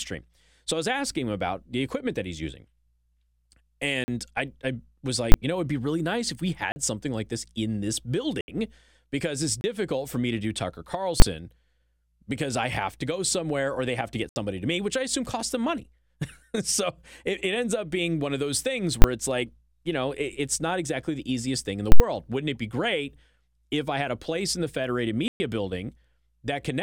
stream. So I was asking him about the equipment that he's using, and I I was like, you know, it'd be really nice if we had something like this in this building, because it's difficult for me to do Tucker Carlson because I have to go somewhere or they have to get somebody to me, which I assume costs them money. so it, it, ends up being one of those things where it's like, you know, it's not exactly the easiest thing in the world. Wouldn't it be great if I had a place in the Federated Media Building that